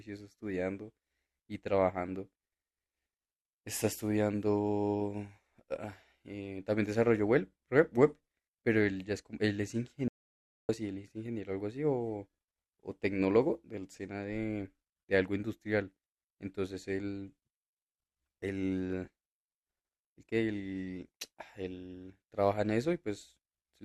juicioso estudiando y trabajando. Está estudiando ah, eh, también desarrollo web, web, web, pero él ya es, como- él es ingeniero, así, él es ingeniero, algo así, o, o tecnólogo del SENA de, de algo industrial. Entonces él Él, el que él, él trabaja en eso y pues le